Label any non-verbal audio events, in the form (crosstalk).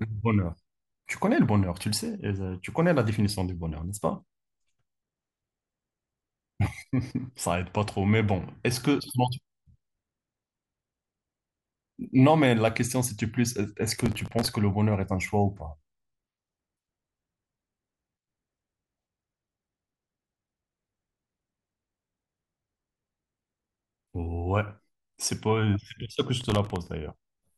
bonheur. Tu connais le bonheur, tu le sais. et, euh, Tu connais la définition du bonheur, n'est-ce pas? (laughs) Ça aide pas trop, mais bon. Est-ce que... bon, Non, mais la question, c'était plus, est- est-ce que tu penses que le bonheur est un choix ou pas? Ouais. C'est pas... c'est pour ça que je te la pose, d'ailleurs.